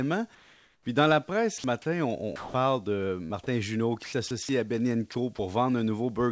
Puis dans la presse ce matin, on, parle de Martin Junot qui s'associe à Ben Co pour vendre un nouveau